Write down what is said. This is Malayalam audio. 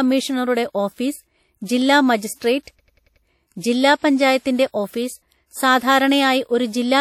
കമ്മീഷണറുടെ ഓഫീസ്, ജില്ലാ മജിസ്‌ട്രേറ്റ്, ജില്ലാ പഞ്ചായത്തിന്റെ ഓഫീസ്, സാധാരണയായി ഒരു ജില്ലാ